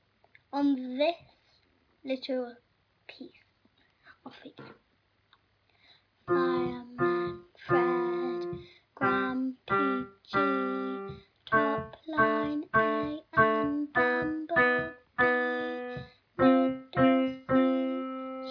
on this little piece of piano. Fireman Fred, Grumpy